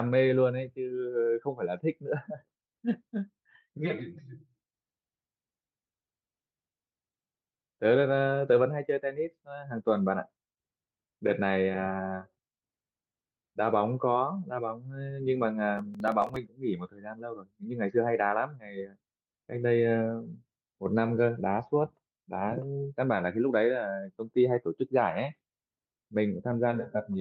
mê luôn ấy chứ không phải là thích nữa nghiện tớ là- tớ vẫn hay chơi tennis ờ, hàng tuần bạn ạ đợt này à, đá bóng có đá bóng ấy, nhưng mà à, đá bóng mình cũng nghỉ một thời gian lâu rồi nhưng ngày xưa hay đá lắm ngày ờ, cách đây ờ, một năm cơ đá suốt đá căn bản là cái lúc đấy là công ty hay tổ chức giải ấy mình cũng tham gia luyện tập